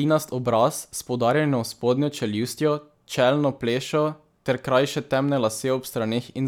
klinast obraz s poudarjeno spodnjo čeljustjo, čelno plešo ter krajše temne lase ob straneh in